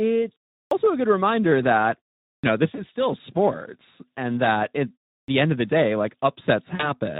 It's also a good reminder that, know, this is still sports and that at the end of the day, like upsets happen.